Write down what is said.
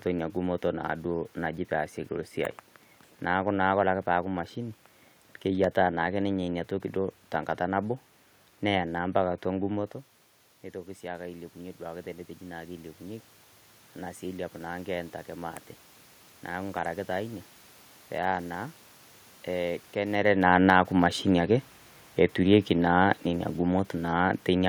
atua ina gumoto najoitoi naaduo pee easieki esiai. Neaku ore naa peaku emashini, keyietaa naake ninche na toki tenkata nabo, neyaa naa ompaka atua eng'umoto, neitoki sii naake aiepunye tenetejoki naaji eilepunyeki, ashu naa eilepu ake nkeenta mo ate. Neaku naa tenkaraki naa ina, paa naa kenare naa neaku emashini naa eturieki naa nena gumot naa